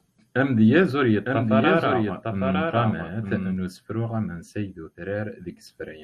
Amedyaz ur yeṭṭafar ara nḍamat n usefru amensay d utrar deg isefra-nsen.